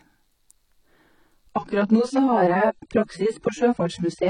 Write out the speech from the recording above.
Akkurat nå så har jeg praksis på Sjøfartsmuseet.